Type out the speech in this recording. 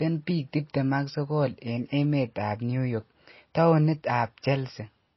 pik 29 en emet ap Newyork townit ap Chelsea.